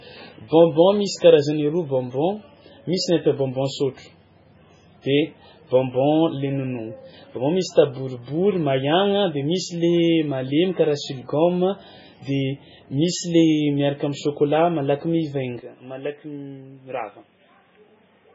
Bonbon misy karazany roa bonbon: misy ny atao hoe bonbon sotro de bonbon le nonoigna; bonbon misy taboribory maiagna de misy le malemy karaha siligaoma de misy le miaraka am'chocolat malaky mivainga- malaky m- rava.